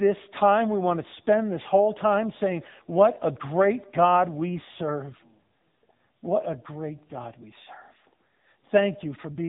this time. We want to spend this whole time saying, What a great God we serve. What a great God we serve. Thank you for being